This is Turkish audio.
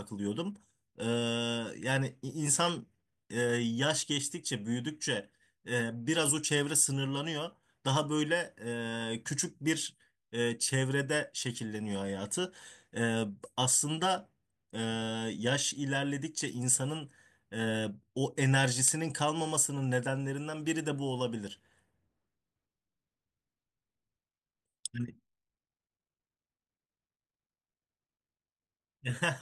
takılıyordum. Ee, yani insan e, yaş geçtikçe, büyüdükçe e, biraz o çevre sınırlanıyor. Daha böyle e, küçük bir e, çevrede şekilleniyor hayatı. E, aslında e, yaş ilerledikçe insanın e, o enerjisinin kalmamasının nedenlerinden biri de bu olabilir. Yani-